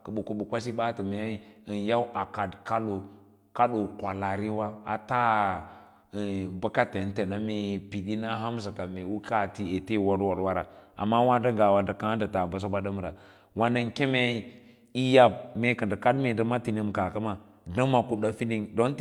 kə ɓə ko ɓə kwasi baatə mei bən yau a kaɗ kadoo u kwalaarina a tas bə ka tentena mee yi piɗin a hansəka u kaa ti ete yi wod wod wara kuna wǎǎɗo ngawa ndə kaã ndə tas bəsəɓa dəmra wà nən kemei yī yab mee kə ndə kad ndə ma tinima kaah kama ndə ma yab don